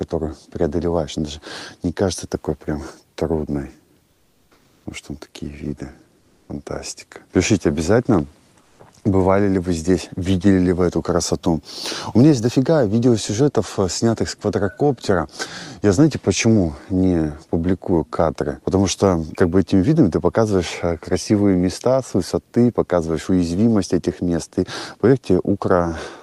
которую преодолеваешь, она даже не кажется такой прям трудной. Потому что там такие виды. Фантастика. Пишите обязательно Бывали ли вы здесь? Видели ли вы эту красоту? У меня есть дофига видеосюжетов, э, снятых с квадрокоптера. Я знаете, почему не публикую кадры? Потому что как бы этим видом ты показываешь э, красивые места с высоты, показываешь уязвимость этих мест. И поверьте, "Укра